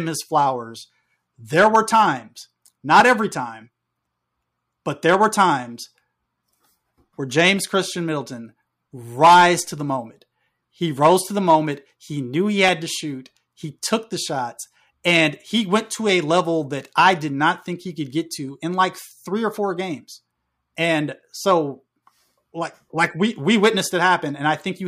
his flowers. There were times, not every time, but there were times where James Christian Middleton rise to the moment. He rose to the moment. He knew he had to shoot. He took the shots and he went to a level that I did not think he could get to in like three or four games. And so like like we we witnessed it happen and I think you